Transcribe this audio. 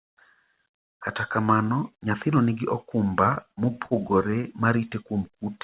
kata kamano, nyathino nigi okumba mopogore marite kuom kute